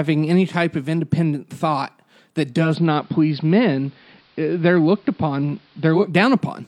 having any type of independent thought that does not please men they're looked upon, they're looked down upon.